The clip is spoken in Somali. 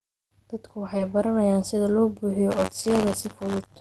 Dadku waxay baranayaan sida loo buuxiyo codsiyada si fudud.